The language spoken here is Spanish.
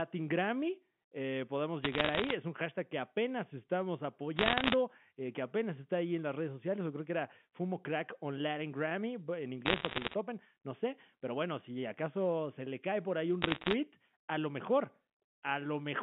Latin Grammy, eh, podamos llegar ahí. Es un hashtag que apenas estamos apoyando, eh, que apenas está ahí en las redes sociales. Yo creo que era Fumo Crack on Latin Grammy en inglés para que lo topen, no sé. Pero bueno, si acaso se le cae por ahí un retweet, a lo mejor a lo